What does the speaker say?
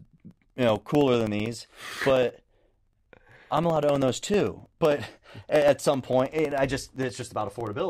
you know, cooler than these, but. I'm allowed to own those too. But at some point, I just it's just about affordability,